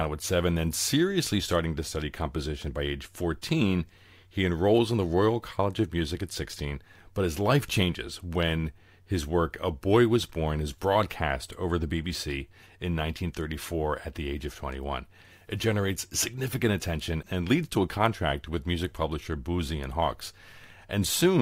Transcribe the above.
at seven, then seriously starting to study composition by age 14. He enrolls in the Royal College of Music at 16, but his life changes when his work, A Boy Was Born, is broadcast over the BBC in 1934 at the age of 21. It generates significant attention and leads to a contract with music publisher Boosey and Hawkes. And soon,